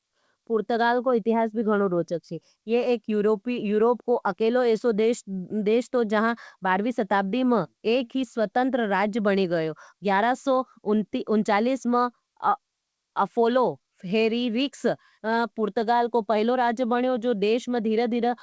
पूर्तगाल को इतिहास भी घणो रोचक छे। ये एक यूरोप को अकेलो एसो देश तो जहां बारहवी शताब्दी में एक ही स्वतंत्र राज बनी गयो। ग्यारह सौ ऊंचालिस में अफोलो, हेरी, रिक्स पूर्तगाल को पहलो राज बनियो जो देश में धिरदिर